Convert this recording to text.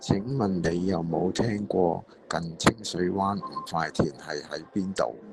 請問你有無聽過近清水灣五塊田喺邊度